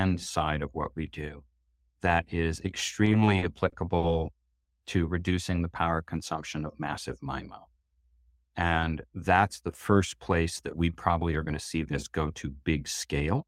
end side of what we do, that is extremely applicable to reducing the power consumption of massive MIMO. And that's the first place that we probably are going to see this go to big scale